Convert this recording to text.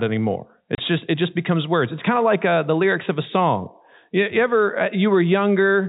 anymore. It's just it just becomes words. It's kind of like uh, the lyrics of a song. You, you ever uh, you were younger,